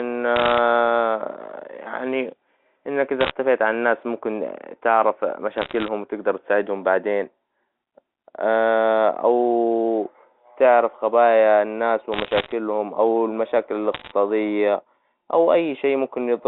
يعني، إنك إذا اختفيت عن الناس ممكن، تعرف مشاكلها وتقدر تساعدهم بعدين، أو تعرف خبايا الناس ومشاكلهم أو المشاكل الاقتصادية، أو أي شي ممكن يظر